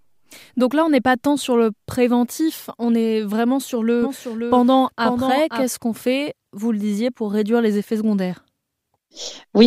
Donc là, on n'est pas tant sur le préventif, on est vraiment sur le pendant-après. Qu'est-ce qu'on fait, vous le disiez, pour réduire les effets secondaires oui,